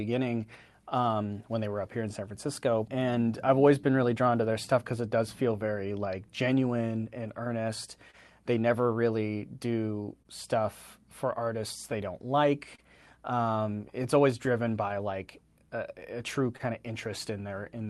beginning um, when they were up here in San Francisco. And I've always been really drawn to their stuff because it does feel very like genuine and earnest. They never really do stuff for artists they don't like. Um, it's always driven by like a, a true kind of interest in their in